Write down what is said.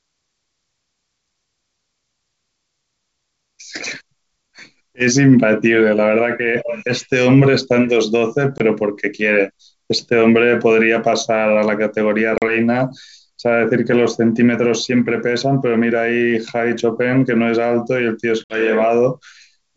Es imbatible. La verdad que este hombre está en dos doce pero porque quiere. Este hombre podría pasar a la categoría reina. O sea, decir que los centímetros siempre pesan, pero mira ahí Javi Chopin, que no es alto y el tío se llevado.